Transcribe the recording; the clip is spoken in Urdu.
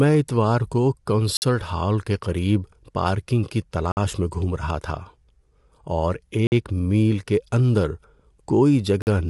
میں اتوار کو کنسرٹ ہال کے قریب پارکنگ کی تلاش میں گھوم رہا تھا اور ایک میل کے اندر کوئی جگہ